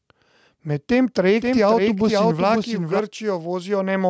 Medtem trajekti, avtobusi in vlaki v Grčiji vozijo